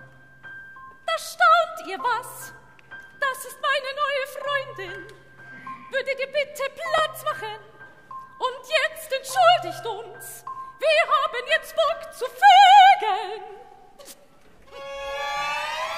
Da staunt ihr ihr was? Das ist meine neue Freundin. Würdet bitte Platz machen? Und jetzt jetzt entschuldigt uns. Wir haben Bock zu fegen.